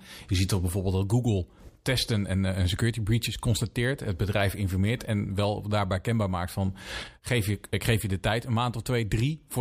Je ziet toch bijvoorbeeld dat Google testen eh, en security breaches constateert, het bedrijf informeert en wel daarbij kenbaar maakt van geef je, ik geef je de tijd een maand of twee, drie